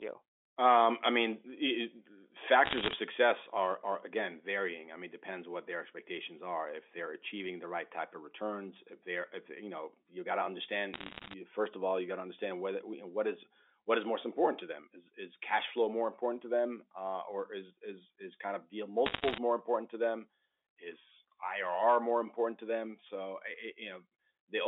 deal? Um, I mean, it, factors of success are, are again varying. I mean, depends what their expectations are. If they're achieving the right type of returns, if they're, if you know, you got to understand. You, you, first of all, you got to understand whether what is what is most important to them. Is is cash flow more important to them, uh, or is is is kind of deal multiples more important to them? Is IRR more important to them? So it, you know, they